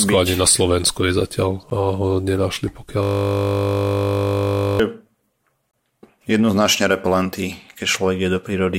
byť. ani na Slovensku je zatiaľ a e, ho nenašli, pokiaľ Takže jednoznačne repelenty, keď človek je do prírody